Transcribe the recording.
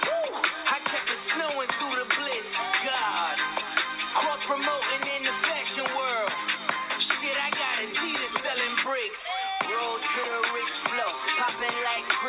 Woo! I kept it snowing through the blitz. God, cross promoting in the fashion world. Shit, I got Adidas selling bricks.